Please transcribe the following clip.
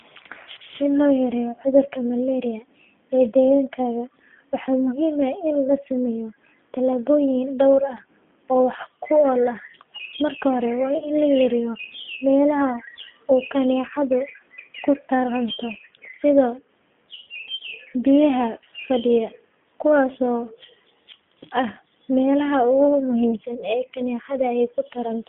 Si loyareyo cudhurka malaria ee degankadha, waxa muhim ahh in lasameyo talaboyin dowr ahh oo wax kuola marki hora wainlayareyo melaha oo kanecadha kutaranto sidha biyaha fadiya kuwas oo ahh melaha ugu muhim san ey kinacadhu ey kutaranto,